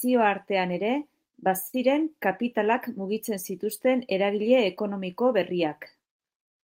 Nazioartean ere, baziren kapitalak mugitzen zituzten eragile ekonomiko berriak.